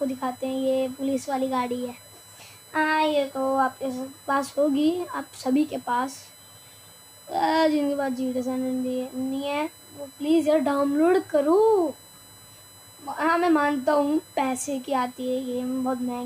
दिखाते हैं ये पुलिस वाली गाड़ी है हाँ ये तो आपके पास होगी आप सभी के पास जिनके पास जी टी नहीं है वो प्लीज़ यार डाउनलोड करो हाँ मैं मानता हूँ पैसे की आती है गेम बहुत महंगी